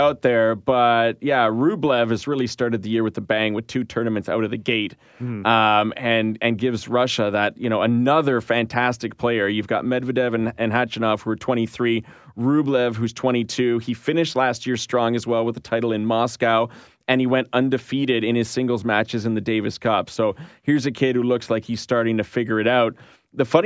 out there. But yeah, Rublev has really started the year with the bang with two tournaments out of the gate mm. um, and, and gives Russia that, you know, another fantastic player. You've got Medvedev and, and Khachanov, who are 23, Rublev, who's 22. He finished last year strong as well with a title in Moscow and he went undefeated in his singles matches in the Davis Cup. So here's a kid who looks like he's starting to figure it out the funny